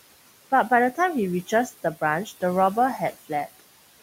but by the time he reaches the branch the robber had fled